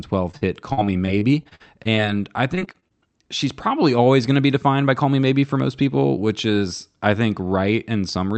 hit "Call Me Maybe," and I think she's probably always going to be defined by "Call Me Maybe" for most people, which is I think right in some